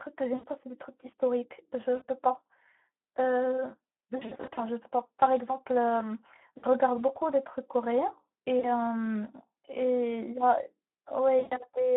trucs que j'aime pas, c'est des trucs historiques. Je peux pas. Euh, je peux pas, je peux pas. Par exemple, euh, je regarde beaucoup des trucs coréens et euh, et il y a, ouais,